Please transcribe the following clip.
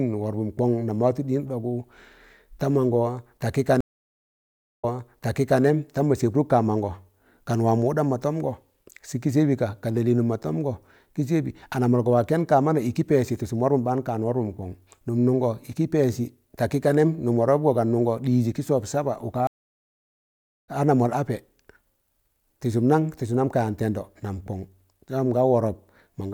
wọrpụm kọngụm mọ ga watị ɗịn ɗọgọ ta mango,̣ takị ka nem tam ma sẹbrụk ka mangọ, kan wamọ wụɗam ma tọmgọ, kị sẹbị ka, kan lalịịnụm ma tọmgọ kị sẹbị, ana mọlgọ wa kẹn ka- mana ịkị pẹsị tị sụm wọrpụm ɓaan ka an wọrbụm kọn, nụm nụngọ ịkị pẹ'sị, takị ka nẹm nụm wọrọpgọ ka nụngọ ɗiizi kị sọọb saba ụka ana mọl apẹ, tị sụm nang?tị sụm nam ka yaan tẹndọ nam kọn, sẹ wam ga wọrọp, mọnga